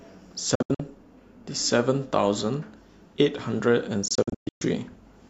seven seven thousand eight hundred and seventy three